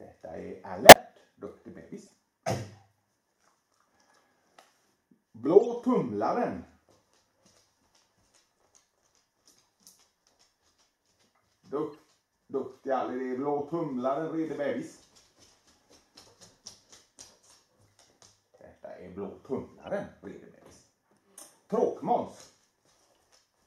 Detta är alert. Duktig bebis. tumlaren. Dukt, duktiga, det är Blå tumlaren, rede bebis. Detta är blå tumlaren rede bebis. Tråkmåns.